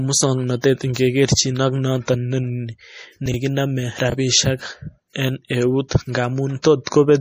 miswoknotet ingegerchin ak nekiname rapishek eng neut ngamun tot kobetyo